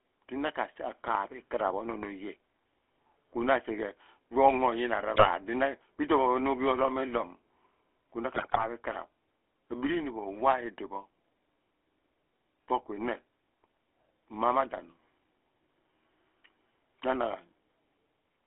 oye akaap ikraph oye asighe iduon pho nu ghi oloom ilo ana abrini pho owa idipho opo kui nie me me ma madan